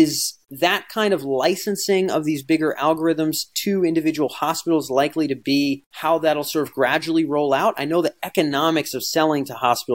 Is that kind of licensing of these bigger algorithms to individual hospitals likely to be how that'll sort of gradually roll out? I know the economics of selling to hospitals